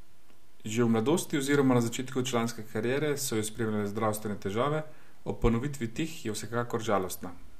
Že v mladosti oziroma na začetku članske kariere so jo spremljale zdravstvene težave, ob ponovitvi teh je vsekakor žalostna.